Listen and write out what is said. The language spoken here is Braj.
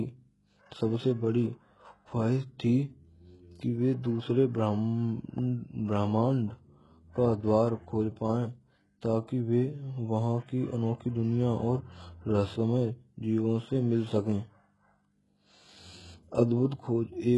sabse badi khwahish thi ki vah dusre brahmand ka dwar khoj payen. Taki ve vahan ki anokhi duniya aur rahsyamay jeevon se mil sake. Adbhut khoj